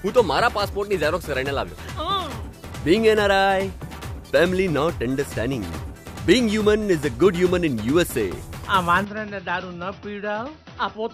હું તો મારા પાસપોર્ટની ઝેરોક્સ કરાવીને લાવ્યો being N R NRI family not understanding being human is a good human in USA આ વાંદરાને દારૂ ન પીડાવ આ પોતે